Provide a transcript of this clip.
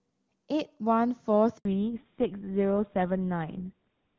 eight one four three six zero seven nine